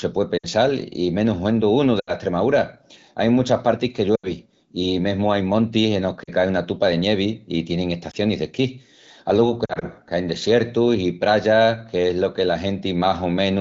se puei pensal i menus huendu unu Estremaúra. Ain muchas partis que lluevi i mesmu ain montis enos que cai una tupa de nievi i tienin estacionis d'esquí. Alogu craru que ain desiertus i prayas que es lo que la genti más o menus